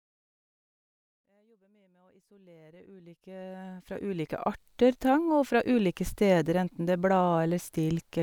Jeg jobber mye med å isolere ulike fra ulike arter tang, og fra ulike steder, enten det er blad eller stilk